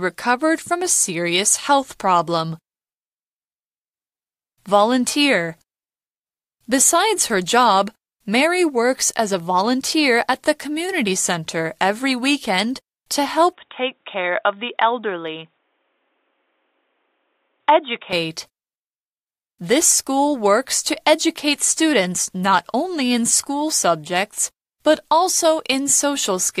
recovered from a serious health problem. Volunteer. Besides her job, Mary works as a volunteer at the community center every weekend to help take care of the elderly. Educate. This school works to educate students not only in school subjects, but also in social